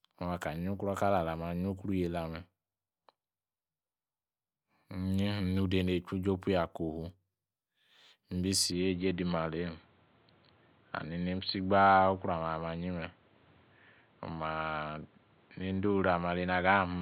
inyawah aka anyi korou kali ma wa akanyi krorou yelahme inyi inyi-denechu japuga kowo ibisi wayjeh di malayme and immisi gbah okrouame alimanyime maa-h nyede oru ame